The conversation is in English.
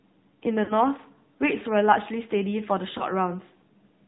in the north rates were largely steady for the short rounds